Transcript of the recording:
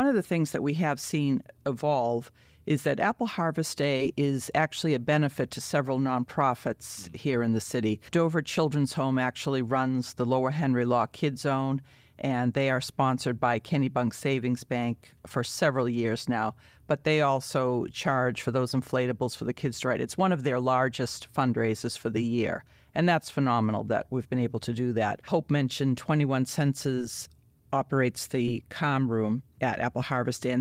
of the things that we have seen evolve is that Apple Harvest Day is actually a benefit to several nonprofits mm-hmm. here in the city. Dover Children's Home actually runs the Lower Henry Law Kid Zone, and they are sponsored by Kennebunk Savings Bank for several years now. But they also charge for those inflatables for the kids to ride. It's one of their largest fundraisers for the year. And that's phenomenal that we've been able to do that. Hope mentioned 21 Senses operates the calm room at Apple Harvest, and